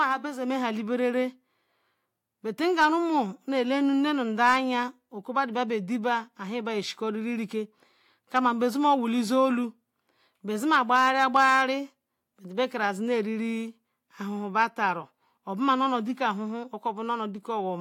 diba ihin yeshikori bazima bolizolu bezima kbari kbari bet beye sinu eri ahun hun bataru obo ma nu onudi ahan ham okobtawama